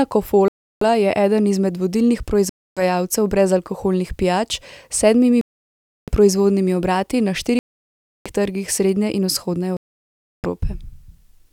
Kofola je eden izmed vodilnih proizvajalcev brezalkoholnih pijač s sedmimi proizvodnimi obrati na štirih trgih srednje in vzhodne Evrope.